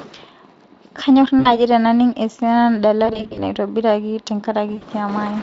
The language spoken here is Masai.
kanyor naning' esiana nadalareki naitobiraki tenkaraki kiama ai